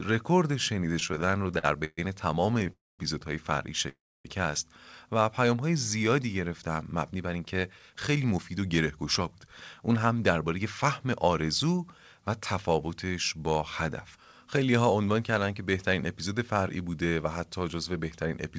رکورد شنیده شدن رو در بین تمام اپیزودهای فرعی شکست و پیام های زیادی گرفتم مبنی بر اینکه خیلی مفید و گرهگشا بود اون هم درباره فهم آرزو و تفاوتش با هدف خیلی ها عنوان کردن که بهترین اپیزود فرعی بوده و حتی جزو بهترین